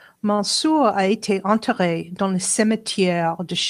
Mansour a été enterré dans le cimetière de